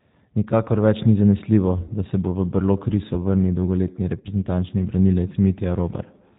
Nikakor več ni zanesljivo, da se bo v brlog risov vrnil dolgoletni reprezentančni branilec Mitja Robar.